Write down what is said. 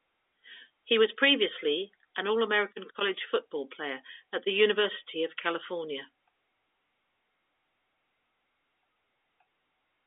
He was previously an All-American college football player at the University of California.